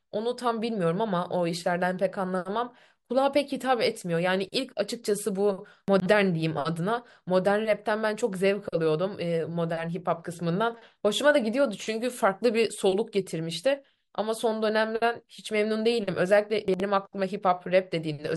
Onu tam bilmiyorum ama o işlerden pek anlamam. Kulağa pek hitap etmiyor. Yani ilk açıkçası bu modern diyeyim adına. Modern rapten ben çok zevk alıyordum e, modern hip hop kısmından. Hoşuma da gidiyordu çünkü farklı bir soluk getirmişti. Ama son dönemden hiç memnun değilim. Özellikle benim aklıma hip hop rap dediğinde,